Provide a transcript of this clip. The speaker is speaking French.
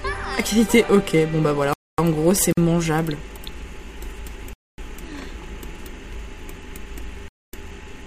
La qualité, ok. Bon bah voilà, en gros c'est mangeable.